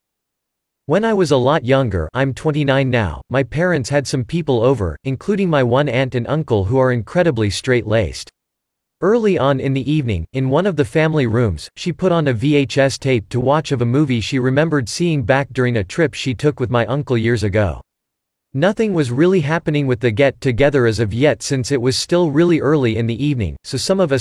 When I was a lot younger I'm 29 now, my parents had some people over, including my one aunt and uncle who are incredibly straight-laced. Early on in the evening, in one of the family rooms, she put on a VHS tape to watch of a movie she remembered seeing back during a trip she took with my uncle years ago. Nothing was really happening with the get-together as of yet since it was still really early in the evening, so some of us